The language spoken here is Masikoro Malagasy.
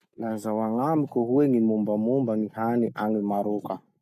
Lazao agnamiko hoe gny mombamomba gny hany agny Maroka?